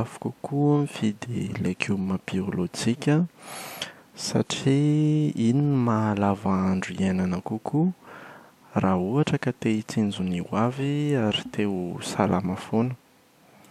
kokoa mividy legioma biolojika satria iny no mahalava andro hiainana kokoa raha ohatra ka te hitsinjo ny ho avy ary te ho salama foana.